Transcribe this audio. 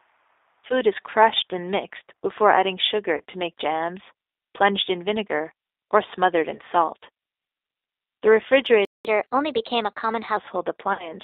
Food is crushed and mixed before adding sugar to make jams, plunged in vinegar, or smothered in salt. The refrigerator only became a common household appliance